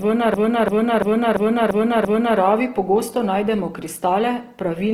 V naravi pogosto najdemo kristale pravilnih